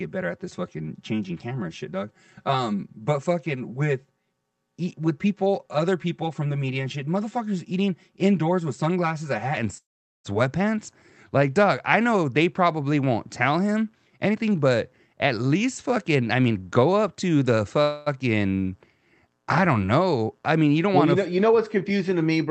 get better at this fucking changing camera shit, dog. Um, but fucking with with people, other people from the media and shit, motherfuckers eating indoors with sunglasses, a hat, and sweatpants. Like, dog, I know they probably won't tell him anything, but at least fucking, I mean, go up to the fucking, I don't know. I mean, you don't well, want to. You, know, you know what's confusing to me,